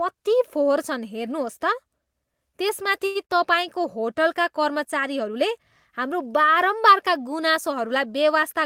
कति फोहोर छन्, हेर्नुहोस् त। त्यसमाथि तपाईँको होटलका कर्मचारीहरूले हाम्रो बारम्बारका गुनासोहरूलाई बेवास्ता